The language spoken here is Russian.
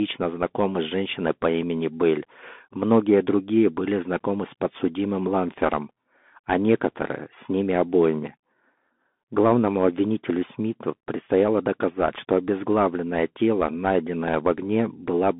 лично знакомы с женщиной по имени Бель. Многие другие были знакомы с подсудимым Ламфером, а некоторые с ними обоими. Главному обвинителю Смиту предстояло доказать, что обезглавленное тело, найденное в огне, была